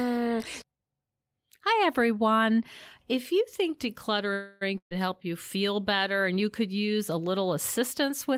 know. Mm. Hi, everyone. If you think decluttering could help you feel better and you could use a little assistance with